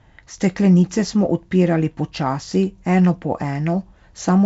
Steklenice smo odpirali počasi, eno po eno, samo